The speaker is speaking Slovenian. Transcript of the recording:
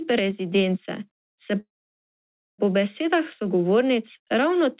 rezidence se po besedah sogovornic ravno